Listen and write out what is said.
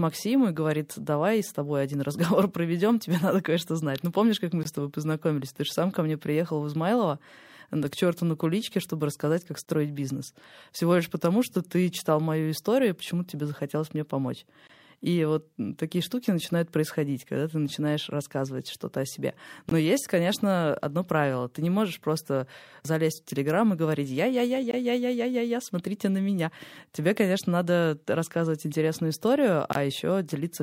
Максим и говорит, давай с тобой один разговор проведем, тебе надо кое-что знать. Ну, помнишь, как мы с тобой познакомились? Ты же сам ко мне приехал в Измайлово, к черту на куличке, чтобы рассказать, как строить бизнес. Всего лишь потому, что ты читал мою историю, почему тебе захотелось мне помочь. И вот такие штуки начинают происходить, когда ты начинаешь рассказывать что-то о себе. Но есть, конечно, одно правило. Ты не можешь просто залезть в Телеграм и говорить «я-я-я-я-я-я-я-я-я, смотрите на меня». Тебе, конечно, надо рассказывать интересную историю, а еще делиться